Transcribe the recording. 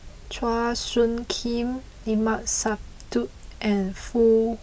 Chua Soo Khim Limat Sabtu and Foo